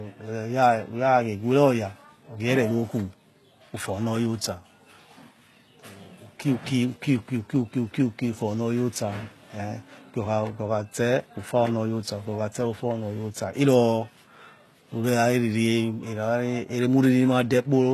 era ura eweroya phie rerokhubu ufonoya otsa uki uki uki uki uki ufo onoya otsa uki okhatse ufw onoya otsa oki okhatse ufa onoya otsa uroro u're are riri urari emuriri niwa dekpo